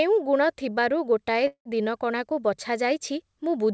କେଉଁ ଗୁଣ ଥିବାରୁ ଗୋଟାଏ ଦିନକଣାକୁ ବଛାଯାଇଛି ମୁଁ